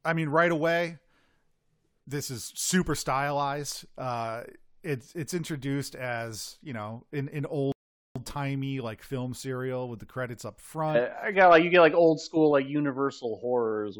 I mean right away, this is super stylized. Uh, it's it's introduced as you know in an old timey like film serial with the credits up front. I got like you get like old school like Universal horrors.